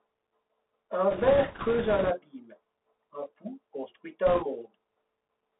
Un ver creuse un abîme, un pou construit un monde ;